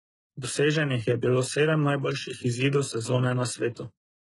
Doseženih je bilo sedem najboljših izidov sezone na svetu.